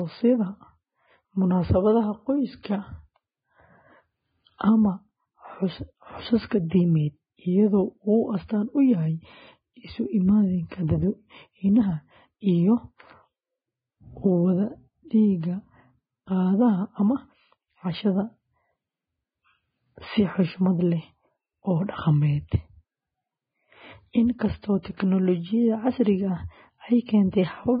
aroosyada, munaasabadaha qoyska, ama xusaska diimeed, iyadoo uu astaan u yahay isu imaatinka dadweynaha iyo wadaagidda qadada ama cashada si xushmad leh oo dhaqameed; in kasta oo teknoolojiyadda casriga ah ay keentay habab